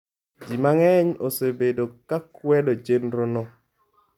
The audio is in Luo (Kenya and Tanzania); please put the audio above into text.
Ji mang'eny osebedo ka kwedo chenrono.